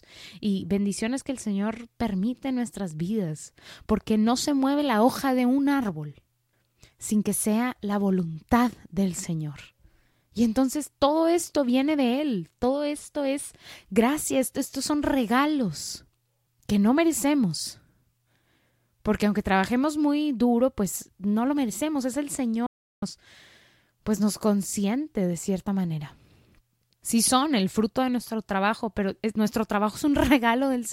y bendiciones que el Señor permite en nuestras vidas, porque no se mueve la hoja de un árbol sin que sea la voluntad del Señor. Y entonces todo esto viene de Él, todo esto es gracias, estos son regalos que no merecemos. Porque aunque trabajemos muy duro, pues no lo merecemos. Es el Señor nos, pues nos consiente de cierta manera. Si son el fruto de nuestro trabajo, pero es, nuestro trabajo es un regalo del